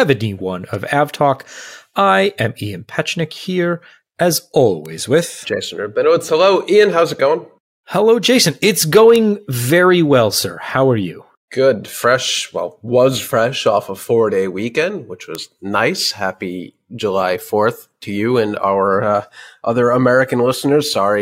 of AvTalk. I am Ian Petchenik here, as always, with Jason Rabinowitz. Hello, Ian. How's it going? Hello, Jason. It's going very well, sir. How are you? Good. Fresh, well, was fresh off a four day weekend, which was nice. Happy July 4th to you and our uh, other American listeners. Sorry,